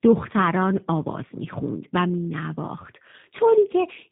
دختران آواز میخوند و مینواخت طوری که